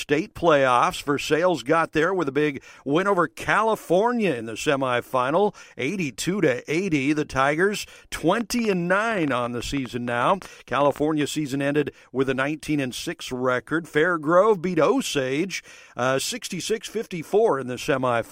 state playoffs. Versailles got there with a big win over California in the semifinal, 82 to 80. The Tigers 20 and 9 on the season now. California season ended with a 19 and 6 record. Fair Grove beat Osage uh, 66 54 in the semifinal